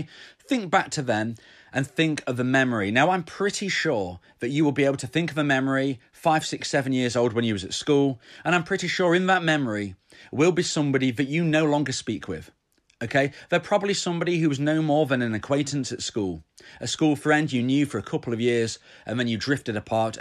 Think back to them and think of a memory. Now I'm pretty sure that you will be able to think of a memory five, six, seven years old when you was at school, and I'm pretty sure in that memory will be somebody that you no longer speak with. Okay, they're probably somebody who was no more than an acquaintance at school, a school friend you knew for a couple of years and then you drifted apart